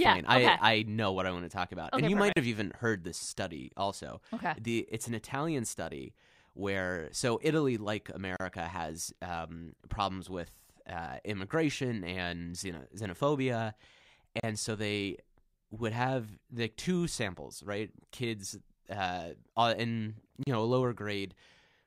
yeah, fine okay. i i know what i want to talk about okay, and you perfect. might have even heard this study also okay the it's an italian study where so italy like america has um, problems with uh, immigration and xeno- xenophobia and so they would have the two samples right kids uh, uh, in you know a lower grade